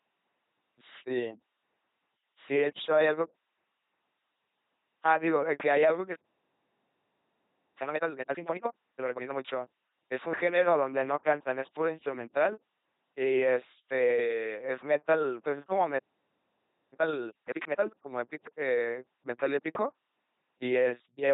Sí, sí, de hecho hay algo Ah, digo, eh, que hay algo que se llama metal, metal sinfónico, te lo recomiendo mucho. Es un género donde no cantan, es puro instrumental y este es metal, pues es como metal, epic metal, como epic, eh, metal épico y es